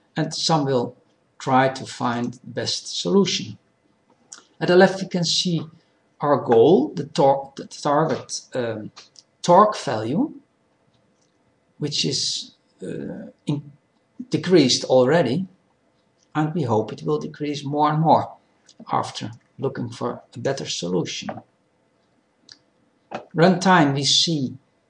and SAM will try to find the best solution. At the left you can see our goal, the, tar the target um, torque value, which is uh, decreased already, and we hope it will decrease more and more after looking for a better solution. Runtime, we see